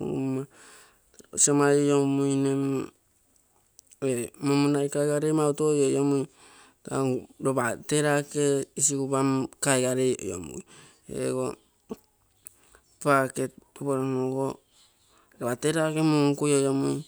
tarausi ama iniomuine mm ee momunai kaigarei mau tou iniomui ropa tee raake isigupa kaigarei iniomugai, ego tuporonu ogo ropate raake munkuiniomugui